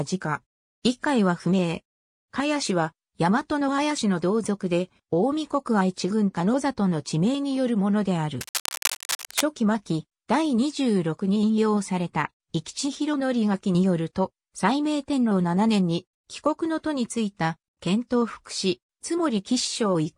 自家。一回は不明。茅氏は、大和の綾氏の同族で、大見国愛知郡か野里の地名によるものである。初期末期、第26に引用された、生地広則書きによると、西明天皇7年に、帰国の都についた、検討福祉、つもり吉祥一